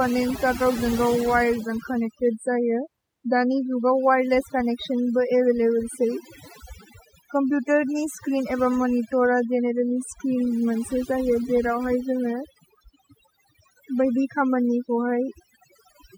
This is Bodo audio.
चोम्पोनेन्त् थकव् जन्गव् विरे जन्ग् चोन्नेच्तेद् थये। द नि जुगव् विरेलेस्स् चोन्नेच्तिओन् ब अवैलब्ले थये। छोम्पुतेर् नि स्च्रीन् एब मोनितोर गेनेरल्ल्य् स्च्रीन् मन्से जयर् जय्रव् है जयम् है। भैदि खमनि को है।